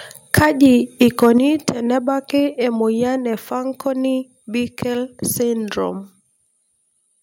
Kaji eikoni tenebaki emoyian e Fanconi Bickel syndrome?